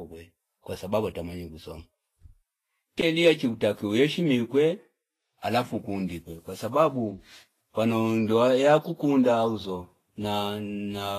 papokwene kwasababu atamanyile kusoma sheria chikutakiwa uheshimike arafu ukundikwe kwasababu ipano ngiyakukunda awuzo na